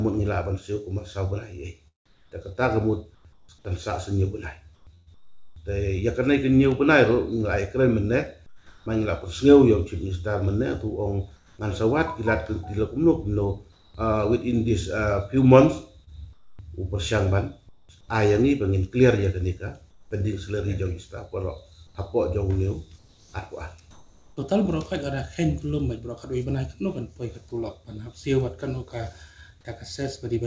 mut ngila ban siu kuma sau benai ye. Da kata ka mut kan sa senyu benai. Te ya ka nai ka nyu benai ro ngai kren mene. Mangila ka sengau yo chimistar mene tu ong. làm xấu quát thì là thì là cũng within this uh, few months upasyang ban ayang ni bangin clear ya kanika pending selari jong ista kalau hapo jong niu aku ah total brokat ada kain belum? baik brokat wi banai kanu kan poi katulok pan hap wat kan oka tak akses badi